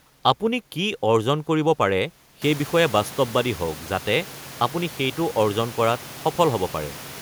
আপুনি কি অৰ্জন কৰিব পাৰে সেই বিষয়ে বাস্তৱবাদী হওক যাতে আপুনি সেইটো অৰ্জন কৰাত সফল হ'ব পাৰে।